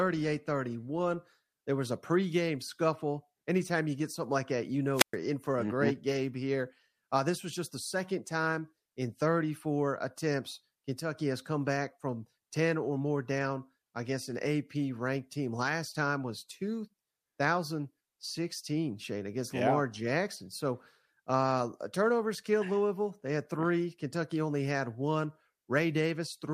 38 31. There was a pregame scuffle. Anytime you get something like that, you know in for a mm-hmm. great game here. Uh, this was just the second time in 34 attempts. Kentucky has come back from 10 or more down against an AP ranked team. Last time was 2016, Shane, against yeah. Lamar Jackson. So, uh, uh, turnovers killed Louisville. They had three. Kentucky only had one. Ray Davis,